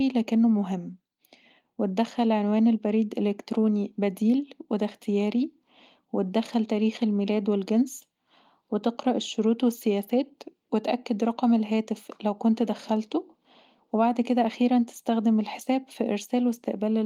لكنه مهم وتدخل عنوان بريد إلكتروني بديل وده اختياري وتدخل تاريخ الميلاد والجنس وتقرأ الشروط والسياسات وتأكد رقم الهاتف لو كنت دخلته وبعد كدا اخيرا تستخدم الحساب في ارسال واستقبال